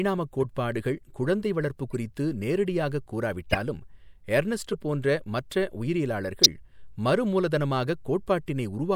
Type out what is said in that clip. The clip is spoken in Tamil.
பரிணாமக் கோட்பாடுகள் குழந்தை வளா்ப்பு குறித்து நேரடியாகக் கூறாவிட்டாலும் எா்னஸ்ட் போன்ற மற்ற உயரியலாளா்கள் மறுமூலதனமாகக் கோட்பாட்டினை